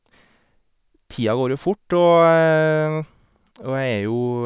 Tida går jo fort og og jeg er jo